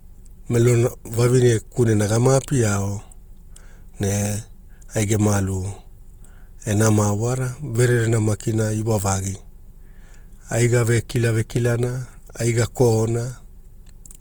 melo vavine kunena ama apia o ne ai gema alu enamao wara vererena maki iwavagi, ai gavekila vekilana, ai ko oana